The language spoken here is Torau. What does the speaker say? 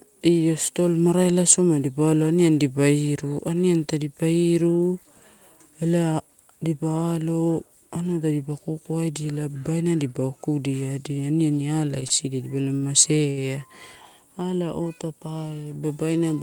io stol mara ela soma dipa aloa aniani dipa iru, aniani tadipa iru ela dipa alo. Anua tadipa kokoawa edia ela babain adia dipa okudia adi aniani alo isidia dipalama share. Ala ota pae are babainaba